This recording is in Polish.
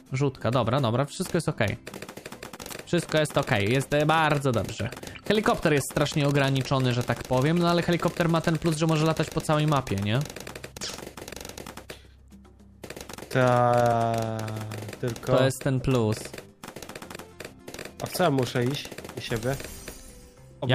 Rzutka, dobra, dobra, wszystko jest ok. Wszystko jest ok, jest bardzo dobrze. Helikopter jest strasznie ograniczony, że tak powiem, no ale helikopter ma ten plus, że może latać po całej mapie, nie? Ta, tylko... To jest ten plus. A w co ja muszę iść u siebie?